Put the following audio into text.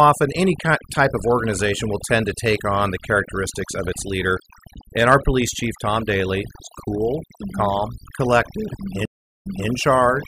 often any type of organization will tend to take on the characteristics of its leader. And our police chief, Tom Dailey, is cool, mm-hmm. calm, collected, mm-hmm. in charge,